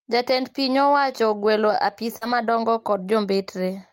jJatend piny owacho ogwelo apisa madongo kod jombetre